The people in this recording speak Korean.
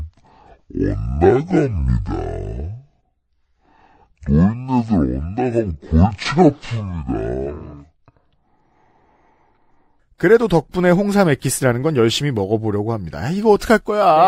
엇나갑니다. 노인네들 엇나가면 골치 아픕니다. 네. 그래도 덕분에 홍삼 액기스라는 건 열심히 먹어보려고 합니다. 아, 이거 어떡할 거야.